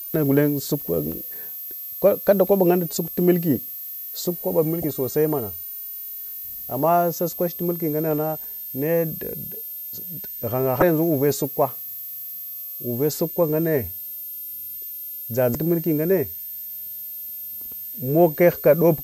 kada kwaba nganne suktumulka suk kwabatu mulki sosai amma saskwach tumulki ngananna neda, gha, haryanzu ure tsukuka, uve tsukka nganne dzadzakatu mulki nganne